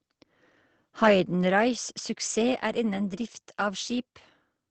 Heidenreichs suksess er innen drift av skip.